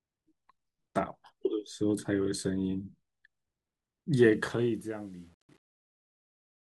有时候才有声音，也可以这样理解，